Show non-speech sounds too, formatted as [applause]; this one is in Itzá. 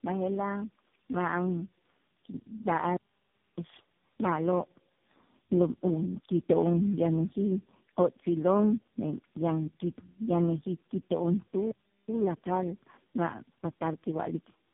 b'aje'laj ma'an b'a'ax ma'lo' [unintelligible] u kito'on yanäjij o'tzilon men yan ki yanäjij kito'on tulakal ma' patal kiwa'lik